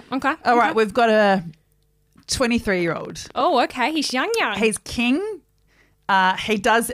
okay. All okay. right, we've got a 23 year old. Oh, okay. He's young, young. He's king. Uh, he does.